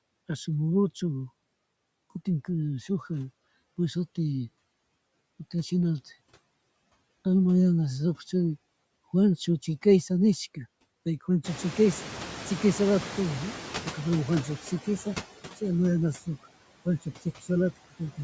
Pashu Morocho kutin ka shuk imashuti kutin shinlatik alma Yanashupi churi Juancho Chicaiza, nishka chay Juancho Chicaiza, chicaizalatik kajak ñuka primo Juanchoshi Chicaiza, chashna Juanchopuk Chicaizalatik kajarka.